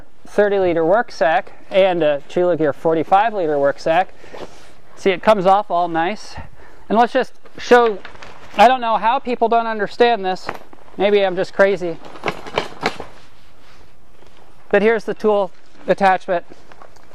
30 liter WorkSack and a CiloGear 45 liter WorkSack. See, it comes off all nice. And let's just show, I don't know how people don't understand this. Maybe I'm just crazy. But here's the tool attachment